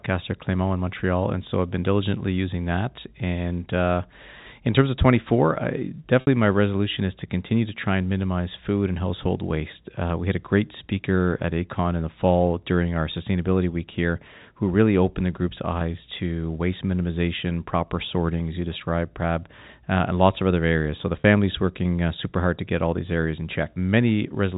podcaster Clément in Montreal. And so I've been diligently using that. And, uh, in terms of 24, I, definitely my resolution is to continue to try and minimize food and household waste. Uh, we had a great speaker at Aecon in the fall during our sustainability week here who really opened the group's eyes to waste minimization, proper sorting, as you described, Prabh, uh, and lots of other areas. So the family's working uh, super hard to get all these areas in check. Many